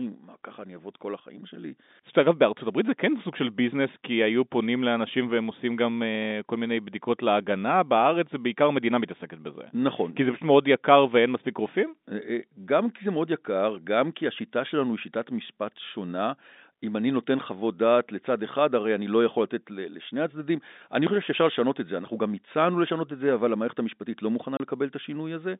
מה, ככה אני אעבוד כל החיים שלי? זאת אומרת, אגב, בארצות הברית זה כן סוג של ביזנס, כי היו פונים לאנשים והם עושים גם uh, כל מיני בדיקות להגנה, בארץ זה בעיקר המדינה מתעסקת בזה. נכון. כי זה פשוט מאוד יקר ואין מספיק רופאים? אה, אה, גם כי זה מאוד יקר, גם כי השיטה שלנו היא שיטת משפט שונה. אם אני נותן חוות דעת לצד אחד, הרי אני לא יכול לתת לשני הצדדים. אני חושב שאפשר לשנות את זה. אנחנו גם הצענו לשנות את זה, אבל המערכת המשפטית לא מוכנה לקבל את השינוי הזה.